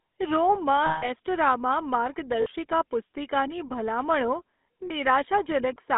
રોમમાં restaurant માટે માર્ગદર્શિકા પુસ્તિકાની ભલામણો નિરાશાજનક